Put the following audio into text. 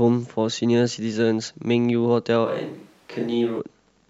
Home for Senior Citizens Meng Yew Hotel and Keene Road